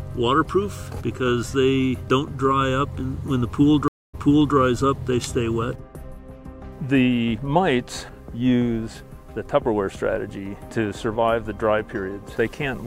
waterproof because they don't dry up, and when the pool dries up, they stay wet. The mites use the Tupperware strategy to survive the dry periods. They can't